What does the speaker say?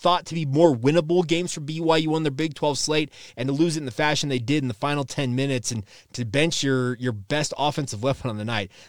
thought to be more winnable games for BYU on their Big 12 slate, and to lose it in the fashion they did in the final 10 minutes and to bench your your best offensive weapon on the night.